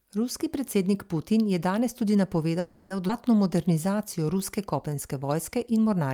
Ruski predsednik Putin je danes tudi napovedal dodatno modernizacijo ruske kopenske vojske in